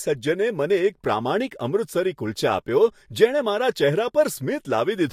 સજ્જને મને એક પ્રામાણિક અમૃતસરી કુલ્ચા આપ્યો, જેણે મારા ચહેરા પર સ્મિત લાવી